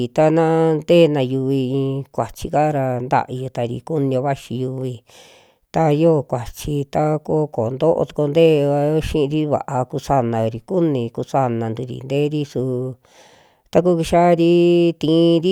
tana na nte'ena yuvi i'in kuachika ra ta'ayu taari kunio vaxi yuvi, ta yoo kuachi ta ko ko'ó too tukuo te'evao xiiri, va'a kusanaori kuni kusananturi nte'eri, su taku kixiari ti'iri